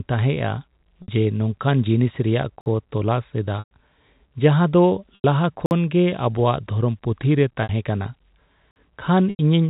ᱛᱟᱦᱮᱸᱜᱼᱟ ᱡᱮ ᱱᱚᱝᱠᱟᱱ ᱡᱤᱱᱤᱥ ᱨᱮᱭᱟᱜ ᱠᱚ "ᱛᱚᱞᱟᱥ" ᱮᱫᱟ ᱡᱟᱦᱟᱸᱫᱚ ᱞᱟᱦᱟ ᱠᱷᱚᱱ ᱜᱮ ᱟᱵᱚᱣᱟᱜ ᱫᱷᱚᱨᱚᱢ ᱯᱩᱛᱷᱤ ᱨᱮ ᱛᱟᱦᱮᱸᱠᱟᱱᱟ, ᱠᱷᱟᱱ ᱤᱧᱤᱧ